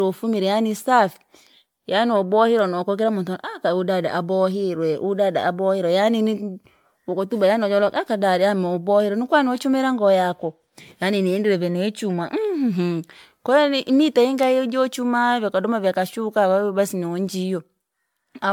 ufumire yani safi. Yaani wabohirwe nooko kira mountu aka uhu dada abohirwe uhu dada abohirwe, yaani nini wakatuba yani nojora aka dare amo obohire nokwani wachumire ngoo yako, yani nendeire vene ya chumwa, kwahiyo ni- mita ingayi wija jochuma vyakadoma vyakashuka wauobasi nonjio, ahu